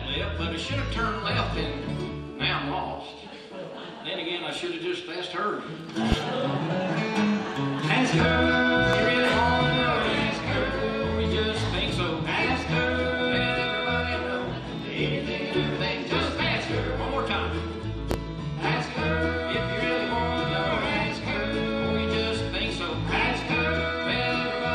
lift, but I should have turned left and now I'm lost. Then again, I should have just asked her. Ask her.